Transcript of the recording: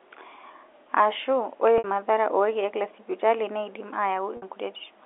Aashu, ore mathara olkeek lesipitali neidim aayau enkuretisho.